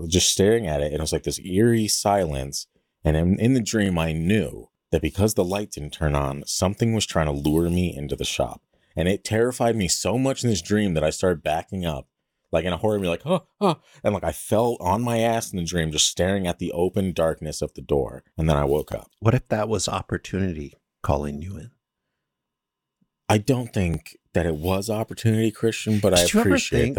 just staring at it, and it was like this eerie silence. And in, in the dream, I knew that because the light didn't turn on, something was trying to lure me into the shop. And it terrified me so much in this dream that I started backing up like in a horror movie, like, oh, oh. And like I fell on my ass in the dream, just staring at the open darkness of the door. And then I woke up. What if that was opportunity calling you in? I don't think that it was opportunity, Christian, but Did I appreciate